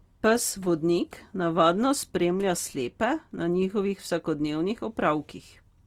Pes vodnik navadno spremlja slepe na njihovih vsakodnevnih opravkih.